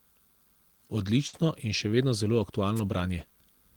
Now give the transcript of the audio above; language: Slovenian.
Odlično in še vedno zelo aktualno branje.